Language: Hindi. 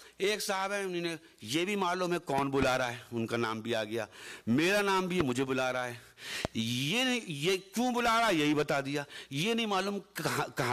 एक साहब है उन्होंने ये भी मालूम है कौन बुला रहा है उनका नाम भी आ गया मेरा नाम भी मुझे बुला रहा है ये नहीं ये क्यों बुला रहा है यही बता दिया ये नहीं मालूम कहाँ कहाँ